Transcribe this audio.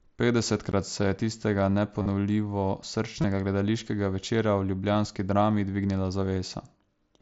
Petdesetkrat se je tistega neponovljivo srčnega gledališkega večera v ljubljanski Drami dvignila zavesa.